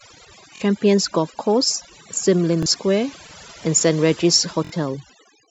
Champions Golf Course Sim Lim Square and Saint Regis Hotel